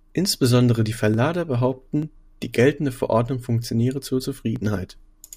Insbesondere die Verlader behaupten, die geltende Verordnung funktioniere zur Zufriedenheit.